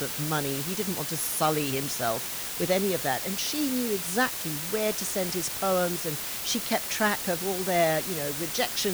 of money. He didn't want to sully himself with any of that. And she knew exactly where to send his poems and she kept track of all their, you know, rejections,